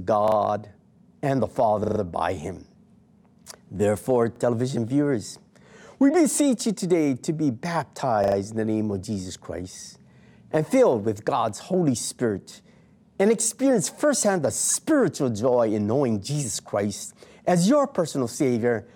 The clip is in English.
God and the Father by him. Therefore, television viewers, we beseech you today to be baptized in the name of Jesus Christ and filled with God's Holy Spirit and experience firsthand the spiritual joy in knowing Jesus Christ as your personal Savior,